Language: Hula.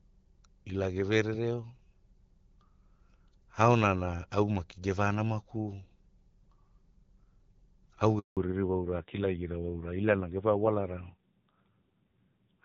ila geverereo, aonana au maki geva nama kuo, au ririwa aura akilagira aura ilana ge va walarao,